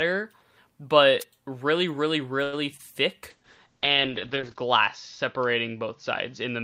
but really, really, really thick, and there's glass separating both sides in the